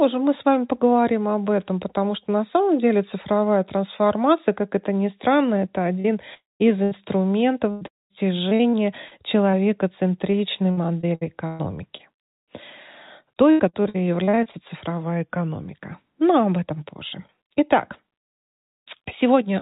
тоже мы с вами поговорим об этом, потому что на самом деле цифровая трансформация, как это ни странно, это один из инструментов достижения человекоцентричной модели экономики. Той, которая является цифровая экономика. Но об этом позже. Итак, Сегодня